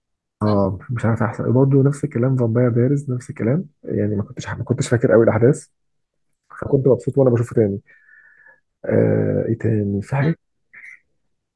اه مش عارف احسن برضه نفس الكلام فامباير دايرز نفس الكلام يعني ما كنتش ما كنتش فاكر قوي الاحداث فكنت مبسوط وانا بشوفه تاني آه ايه تاني في حاجات